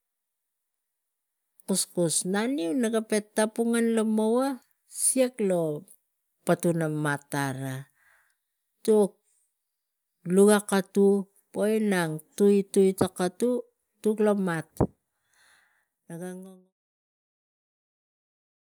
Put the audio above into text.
etok naniu naga peh tapungan lomora siak lo patina mat tava luga katu poh inang tuitui ta katu tuk lomat naga ngangaul inang tang